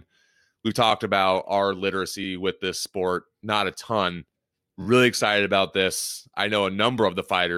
We've talked about our literacy with this sport, not a ton. Really excited about this. I know a number of the fighters